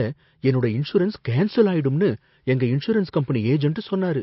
என்னோட insurance cancel ஆயிடும்னு எங்க இன்சூரன்ஸ் கம்பெனி ஏஜெண்ட் சொன்னாரு.